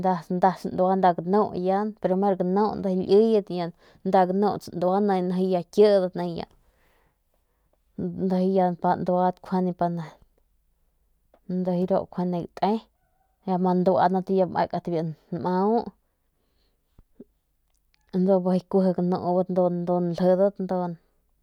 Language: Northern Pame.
sandua bi ganu ya biu primer ganu nijiy liyet ya biu nda ganu nijiy ya kidat ya ndujuy ya banduadat pa nijiy ya ma nduanat ya mekat biu nmau nijiy ya kuji ganubat ndu nljidat ndu